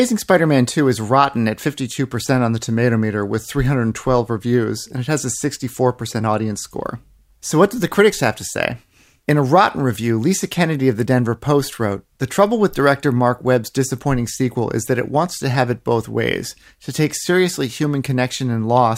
Amazing Spider Man 2 is rotten at 52% on the tomato meter with 312 reviews, and it has a 64% audience score. So, what did the critics have to say? In a rotten review, Lisa Kennedy of the Denver Post wrote The trouble with director Mark Webb's disappointing sequel is that it wants to have it both ways to take seriously human connection and loss,